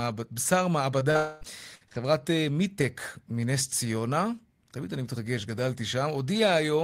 מעבד, בשר מעבדה. חברת אה, מיטק מנס ציונה, תמיד אני מתרגש, גדלתי שם, הודיעה היום